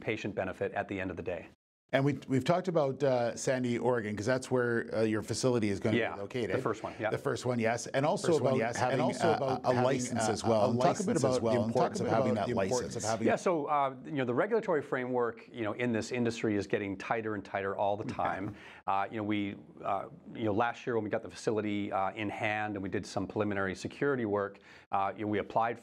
patient benefit at the end of the day. And we, we've talked about uh, Sandy, Oregon, because that's where uh, your facility is going to yeah, be located. The first one, yeah. The first one, yes. And also about having a, a, license as well. And talk a bit about the importance of having that license. Yeah, so uh, you know the regulatory framework you know in this industry is getting tighter and tighter all the time. Uh, you know we uh, you know last year when we got the facility uh, in hand and we did some preliminary security work, you know, we applied